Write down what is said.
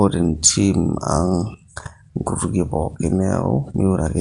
entim ang nkutukie pooki neeku miure akeyie